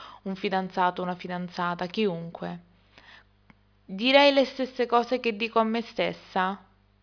un fidanzato, una fidanzata, chiunque direi le stesse cose che dico a me stessa?